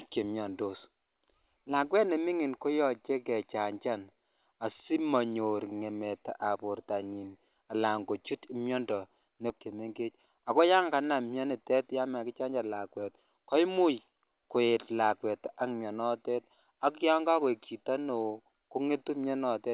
chemiondos, lakwet neming'in koyoche kechanjan asimonyor ngemetab bortanyin alaan kochut miondo nebo chemeng'ech, ak ko yon kanam mionitet yon makichanjan lakwet koimuch koet lakwet ak mionitet ak yon kokoik chito neoo kongetu mionoton